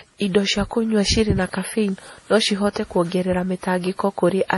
indo cia kũnyua cirĩ na caffeine no cihote kuongerera mĩtangĩko kũrĩ